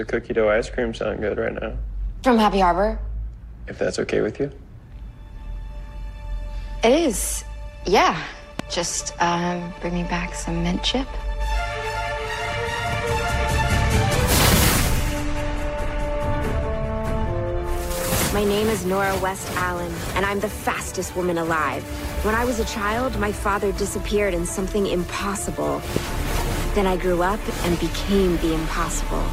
of cookie dough ice cream sound good right now. From Happy Harbor? If that's okay with you. It is. Yeah. Just um, bring me back some mint chip. My name is Nora West Allen, and I'm the fastest woman alive. When I was a child, my father disappeared in something impossible. Then I grew up and became the impossible.